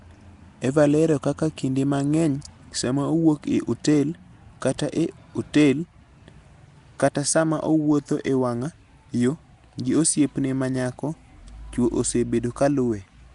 Eva lero kaka kinde mang'eny, sama owuok e otel, kata e otel, kata sama owuotho e wang'a yo gi osiepne ma nyako, chwo osebedo ka luwe.